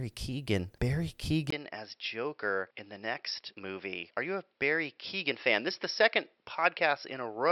Keoghan. Barry Keoghan as Joker in the next movie. Are you a Barry Keoghan fan? This is the second podcast in a